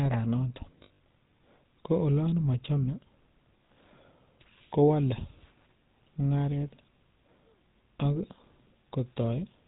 mungaranoton ko olon mochome kowole mungaret ok kotoi